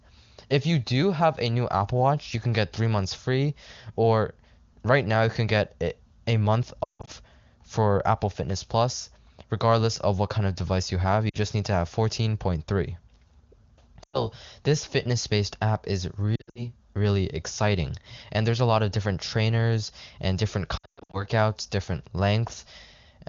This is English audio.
if you do have a new Apple Watch, you can get three months free, or right now, you can get a month off for Apple Fitness Plus, regardless of what kind of device you have. You just need to have 14.3. this fitness-based app is really really exciting. And there's a lot of different trainers and different kinds of workouts, different lengths.